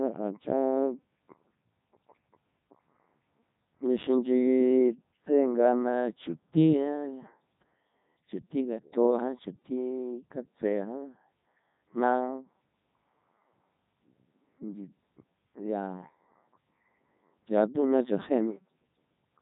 cha' an chan' nixin nchii tenga na chuthi jan, chuthi gatho, chuthi catse jna jan yii ya tuna chasen ni.